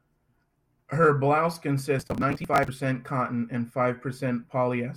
Her blouse consists of ninety-five percent cotton and five percent polyester.